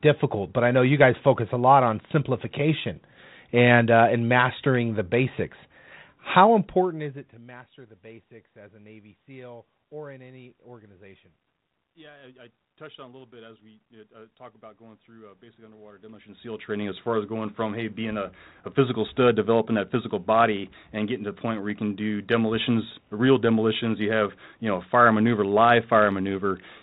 difficult, but I know you guys focus a lot on simplification and uh, and mastering the basics. How important is it to master the basics as a Navy SEAL or in any organization? Yeah, I, I touched on a little bit as we uh, talk about going through uh, basic underwater demolition SEAL training as far as going from, hey, being a, a, physical stud, developing that physical body, and getting to the point where you can do demolitions, real demolitions. You have, you know, fire maneuver, live fire maneuver.